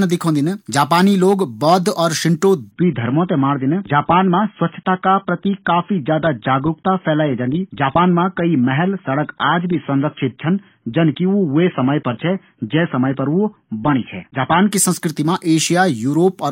दिखोदिन। जापानी लोग बौद्ध और सिंटो दुइ धर्मों थें माणदिन। जापान मा स्वच्छता का प्रति काफ़ी जागरूकता फैलाये जांदी। जापान मा कई महल, सड़क आज भी संरक्षित छन। जन की वू वै समय पर छै, जै समय पर वू बणी छै। जापान की संस्कृति मा एशिया, यूरोप और